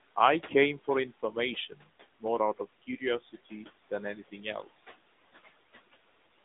I came for information more out of curiosity than anything else.